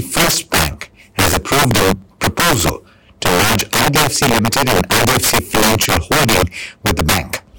First Bank has approved a proposal to merge IDFC Limited and IDFC Financial Holding with the bank.